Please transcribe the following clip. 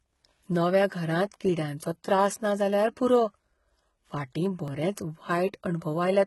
"नव्या घरांत किड्यांचो त्रास ना जाल्यार पुरो, फाटीं बरेंच वायट अणभव आयल्यात